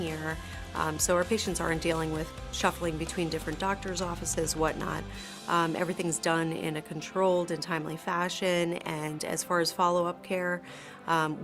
here. Um, so our patients aren't dealing with shuffling between different doctors' offices, whatnot. Um, everything's done in a controlled and timely fashion, and as far as follow-up care, um,